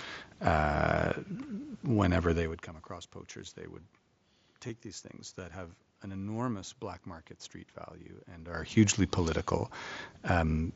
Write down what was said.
Uh, whenever they would come across poachers, they would take these things that have an enormous black market street value and are hugely political um,